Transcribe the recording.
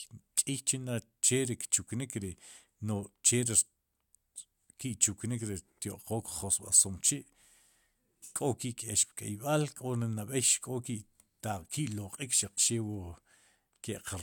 k'iy che ri kchuknik ri nod cheri ri ki'chuknik xtyo'qook josb'al somechi' k'o ki'k'yex pk'eyb'al k'o ni nab'ey xk'o ta ki'loq'ik xaq rew wu ke'q